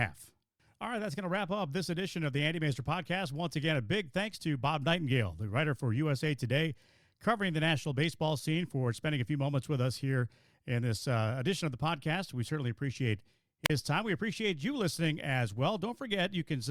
half. All right, that's going to wrap up this edition of the Andy Masur Podcast. Once again, a big thanks to Bob Nightingale, the writer for USA Today, covering the national baseball scene, for spending a few moments with us here in this uh, edition of the podcast. We certainly appreciate his time. We appreciate you listening as well. Don't forget, you can